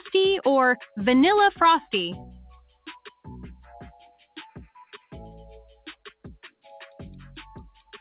frosty or vanilla frosty.